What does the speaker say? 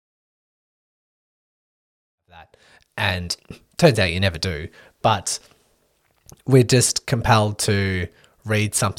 some medical conditions, be like, "Oh, I think I have that," and turns out you never do. But we're just compelled to read something